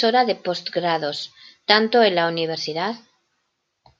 de postgrados, tanto en la Univ.